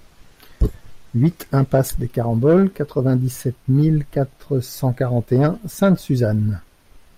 huit impasse des Caramboles, quatre-vingt-dix-sept mille quatre cent quarante et un Sainte-Suzanne